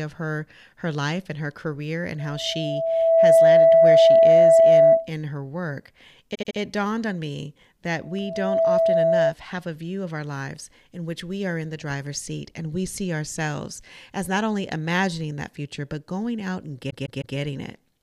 of her her life and her career and how she has landed where she is in in her work, it dawned on me that we don't often enough have a view of our lives in which we are in the driver's seat and we see ourselves as not only imagining that future but going out and getting it.